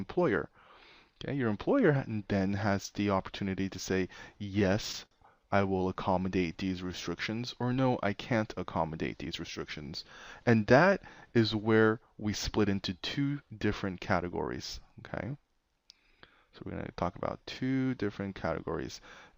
employer. Okay, your employer then has the opportunity to say, yes, I will accommodate these restrictions, or no, I can't accommodate these restrictions. And that is where we split into two different categories, okay? So we're going to talk about two different categories.